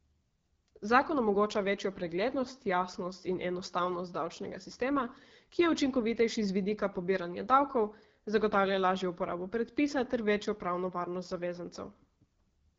Zakon omogoča večjo preglednost, jasnost in enostavnost davčnega sistema, ki je učinkovitejši z vidika pobiranja davkov, zagotavlja lažjo uporabo predpisa ter večjo pravno varnost zavezancev.